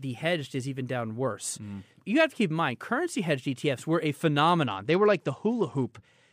the hedged is even down worse. Mm. You have to keep in mind, currency hedged ETFs were a phenomenon. They were like the hula hoop